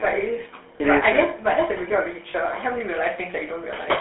but it is but I guess but that is the beauty of literature lah it helps you realize things that you don't realize